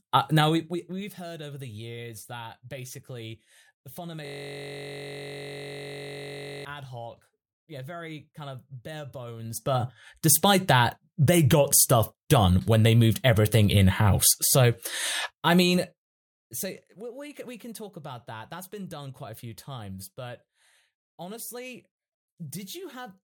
uh, now we, we we've heard over the years that basically Funimation ad hoc, yeah, very kind of bare bones. But despite that, they got stuff done when they moved everything in house. So, I mean, so we we can, we can talk about that. That's been done quite a few times, but honestly, did you have